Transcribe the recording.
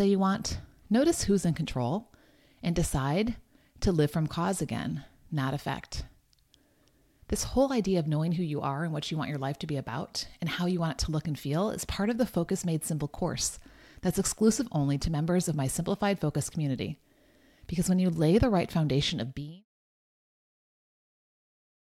you want, notice who's in control and decide to live from cause again, not effect. This whole idea of knowing who you are and what you want your life to be about and how you want it to look and feel is part of the Focus Made Simple course that's exclusive only to members of my Simplified Focus community. Because when you lay the right foundation of being before doing, you can avoid